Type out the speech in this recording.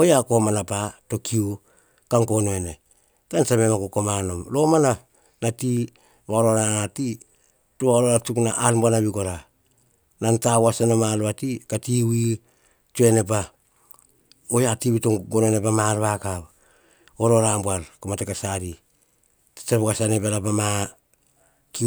oyia komana pa to kiu ka gono ene, kean tsa baim a kokomana nom. Romana, na ti va orora nati, to orora tsuk ar buanavi kora. Nom ta voaso nom ati, ka ti vui tsoene, voi to gono ene pa ma ar vakav, oro ra buar, ko mate kas ari. Tsa voa sane piara pama kiu